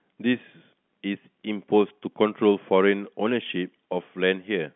this is imposed to control foreign ownership of land here